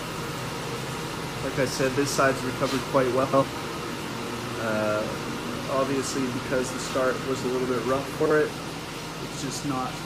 Like I said, this side's recovered quite well. Uh, obviously, because the start was a little bit rough for it, it's just not